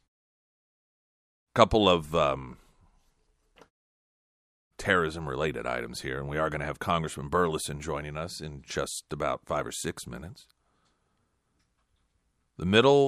A couple of um, terrorism related items here, and we are going to have Congressman Burlison joining us in just about five or six minutes. The Middle